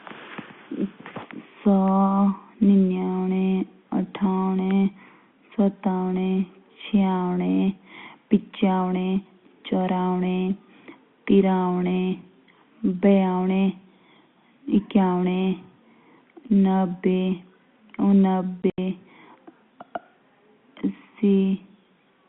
जीरो, निनियानवे, अथानवे, सतनानवे, चियानवे, पिचियानवे, चोरानवे, तिरानवे, बीनवे, इकियानवे। नम्बे, उन्मभे, अथासी,